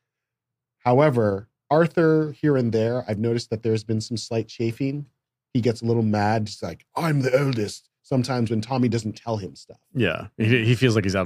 However, Arthur, here and there, I've noticed that there's been some slight chafing. He gets a little mad. He's like, I'm the oldest. Sometimes when Tommy doesn't tell him stuff. Yeah. He, he feels like he's out